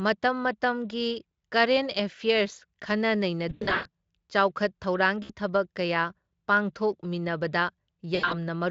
ꯃꯇꯝ ꯃꯇꯝꯒꯤ current affairs ꯈꯟꯅ ꯅꯩꯅꯗꯨꯅ ꯆꯥꯎꯈꯠ ꯊꯧꯔꯥꯡꯒꯤ ꯊꯕꯛ ꯀꯌꯥ ꯄꯥꯡꯊꯣꯛꯃꯤꯟꯅꯕꯗ ꯌꯥꯝꯅ